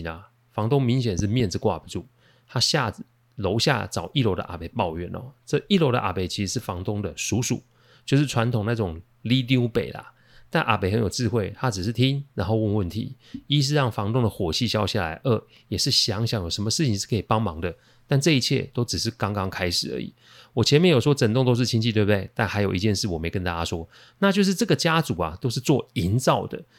啊，房东明显是面子挂不住，他下楼下找一楼的阿伯抱怨哦。这一楼的阿伯其实是房东的叔叔，就是传统那种里丢北啦。但阿北很有智慧，他只是听，然后问问题。一是让房东的火气消下来，二也是想想有什么事情是可以帮忙的。但这一切都只是刚刚开始而已。我前面有说整栋都是亲戚，对不对？但还有一件事我没跟大家说，那就是这个家族啊都是做营造的，